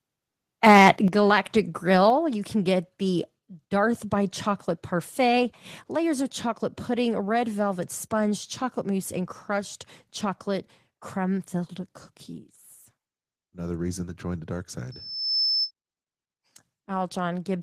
At Galactic Grill, you can get the Darth by Chocolate Parfait, layers of chocolate pudding, red velvet sponge, chocolate mousse, and crushed chocolate crumb filled cookies. Another reason to join the dark side. John Gibson